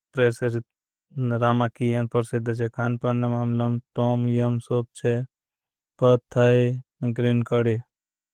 प्रेसेरित Ramakien परसेरित। है मामलां टॉम, यम, सोप चेह, थाइ, ग्रिन, कड़ी।